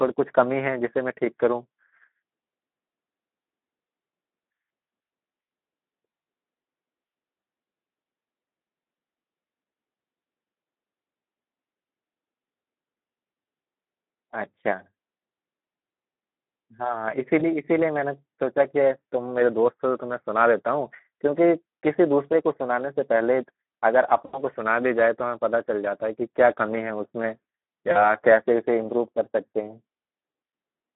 थोड़ी कुछ कमी है जिसे मैं ठीक करूँ अच्छा हाँ इसीलिए इसीलिए मैंने सोचा कि तुम मेरे दोस्त हो तो तुम्हें सुना देता हूँ क्योंकि किसी दूसरे को सुनाने से पहले अगर अपनों को सुना दी जाए तो हमें पता चल जाता है कि क्या कमी है उसमें या कैसे उसे इम्प्रूव कर सकते हैं